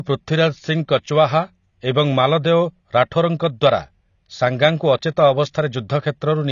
ପୃଥ୍ୱୀରାଜ ସିଂ କଚ୍ୱାହା ଏବଂ ମାଲଦେଓ ରାଠୋର୍‌ଙ୍କ ଦ୍ୱାରା ସାଙ୍ଗାଙ୍କୁ ଅଚେତ ଅବସ୍ଥାରେ ଯୁଦ୍ଧ କ୍ଷେତ୍ରରୁ